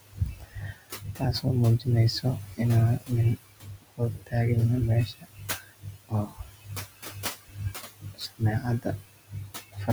Waxaa sawirka ka muuqda nin hortiisa taagan dad badan oo dhageysanaya, isagoo isticmaalaya makarafoon si uu dadka ugu sheego muhiimadda ay leedahay in la qaato tallaalka ka hortagga daacuunka. Waxaa sidoo kale sawirka ka muuqda calaamado iyo agabyo wacyigelin ah oo ka tarjumaya fariimaha caafimaadka. Ninkan wuxuu bulshada ku baraarujinayaa in